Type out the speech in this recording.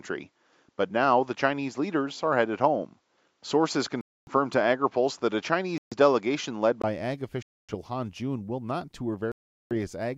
country, but now the Chinese leaders are headed home. Sources confirmed to AgriPulse that a Chinese delegation led by ag official Han Jun will not tour various ag